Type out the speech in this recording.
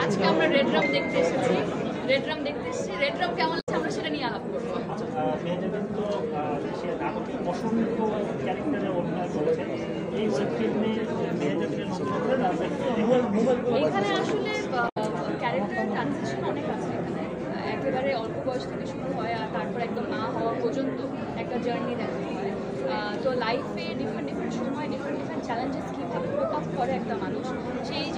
আজকে আমরা রেড রাম দেখতে এসেছি রেড রাম দেখতে এসেছি রেড রাম কেমন আমরা সেটা নিয়ে আলাপ করবো অসংখ্য ক্যারেক্টারে অভিনয় করেছে এই ওয়েব ফিল্মে নতুন ক্যারেক্টার ট্রানজিশন অনেক আছে এখানে একেবারে অল্প বয়স থেকে শুরু হয় আর তারপর একদম মা হওয়া পর্যন্ত একটা জার্নি দেখা যায় তো লাইফে ডিফারেন্ট ডিফারেন্ট সময় ডিফারেন্ট ডিফারেন্ট চ্যালেঞ্জেস কীভাবে কোপ আপ করে একটা মানুষ সেই